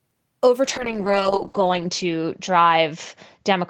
overturning Roe going to drive